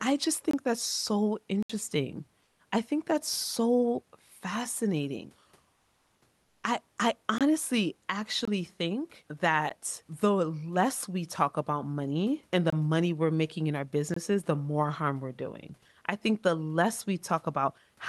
I just think that's so interesting. I think that's so fascinating. I, I honestly actually think that the less we talk about money and the money we're making in our businesses, the more harm we're doing. I think the less we talk about